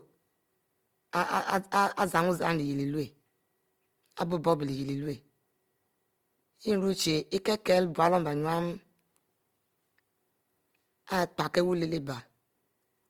ari zan-zan lyieh wu abicboubi lyieh wu yah irue vhic ikiele bualuam innu ari epiekie wu lelebiele